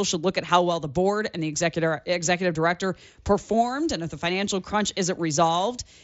should look at how well the board and the executive executive director performed and if the financial crunch isn't resolved